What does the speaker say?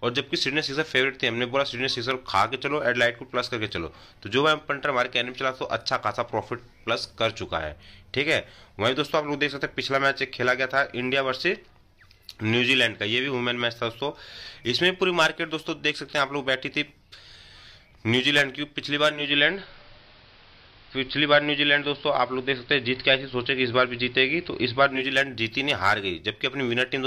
और जबकि senior sixer favourite थी हमने बोला सीनियर सिक्सर खा के चलो एडलाइट को प्लस करके चलो तो जो वह पंटर हमारे कैन चला तो अच्छा खासा प्रॉफिट प्लस कर चुका है ठीक है वहीं दोस्तों आप लोग देख सकते हैं पिछला मैच एक खेला गया था इंडिया वर्सेज न्यूजीलैंड का ये भी वुमेन मैच था दोस्तों इसमें पूरी मार्केट दोस्तों देख सकते हैं आप लोग बैठी थी न्यूजीलैंड की पिछली बार न्यूजीलैंड पिछली बार न्यूजीलैंड दोस्तों आप लोग देख सकते हैं जीत के आई थी सोचे कि इस बार भी जीतेगी तो इस बार न्यूजीलैंड जीती नहीं हार गई जबकि अपनी विनर टीम